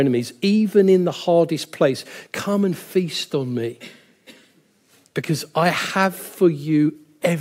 enemies, even in the hardest place. Come and feast on me because I have for you